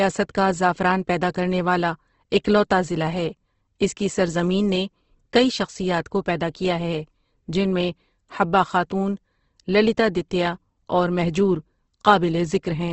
ریاست کا زعفران پیدا کرنے والا اکلوتا ضلع ہے اس کی سرزمین نے کئی شخصیات کو پیدا کیا ہے جن میں حبہ خاتون، للتا دتیا اور مہجور قابلِ ذکر ہیں۔